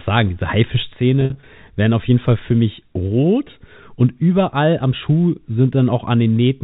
sagen, diese Haifischzähne werden auf jeden Fall für mich rot und überall am Schuh sind dann auch an den Nähten